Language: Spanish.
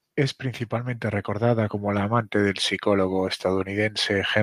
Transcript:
Es principalmente recordada como la amante del psicólogo estadounidense